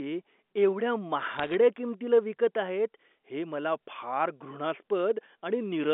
एवढ्या महागड्या किंमतीला विकत आहेत हे मला फार घृणास्पद आणि